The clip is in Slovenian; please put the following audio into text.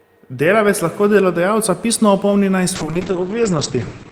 Delavec lahko delodajalca pisno opomni na izpolnitev obveznosti.